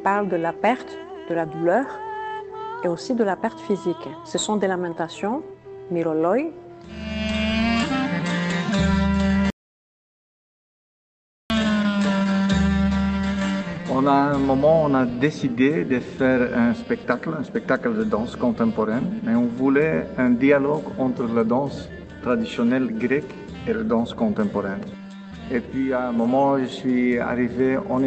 parlent de la perte, de la douleur et aussi de la perte physique. Ce sont des lamentations, Miroloï ». On a un moment, on a décidé de faire un spectacle, un spectacle de danse contemporaine, Mais on voulait un dialogue entre la danse traditionnelle grecque et la danse contemporaine. Et puis à un moment, je suis arrivé en